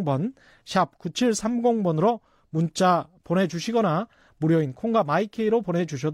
샵 9730번으로 문자 보내주시거나 무료인 콩과 마이케이로 보내주셔도